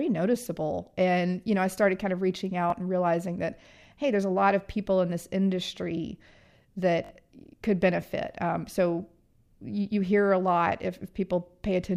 noticeable. And, you know, I started kind of reaching out and realizing that, hey, there's a lot of people in this industry that could benefit. Um, so you, you, hear a lot if, if people pay attention